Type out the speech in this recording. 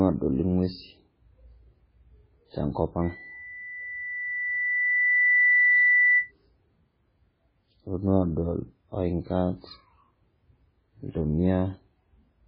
adol ing'uesi, tenkop ang'. Eponu adol oinkat, iltomia,